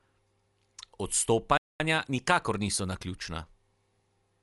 Odstopanja nikakor niso naključna.